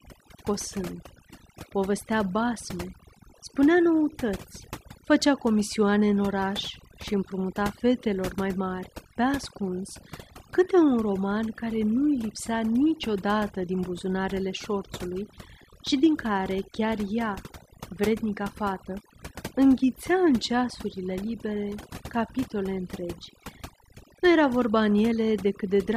cosând. Povestea basme, spunea noutăți, făcea comisioane în oraș și împrumuta fetelor mai mari, pe ascuns, câte un roman care nu i lipsea niciodată din buzunarele șorțului și din care chiar ea, vrednica fată, înghițea în ceasurile libere capitole întregi. Nu era vorba în ele decât de